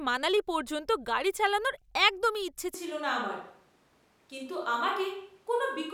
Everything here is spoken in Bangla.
মানালী পর্যন্ত গাড়ি চালানোর একদম ইচ্ছে ছিল না আমার, কিন্তু আমাকে কোনও বিকল্প